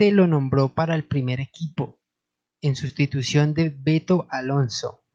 lo nombró para el primer equipo, en sustitución de "Beto" Alonso.